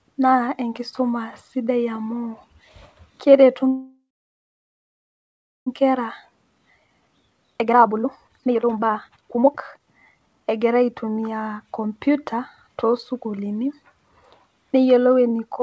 na enkisuma sidai amu kerertu nkera egira abulu neyiolou mbaa kumok egira aitumia komputa tosukulini neyiolou eniko